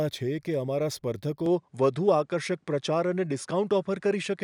છે કે અમારા સ્પર્ધકો વધુ આકર્ષક પ્રચાર અને ડિસ્કાઉન્ટ ઓફર કરી શકે